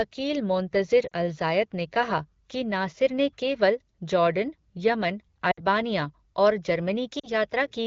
वकील Montazir Alzayat ने कहा कि नासिर ने केवल जॉर्डन, यमन, अल्बानिया और जर्मनी की यात्रा की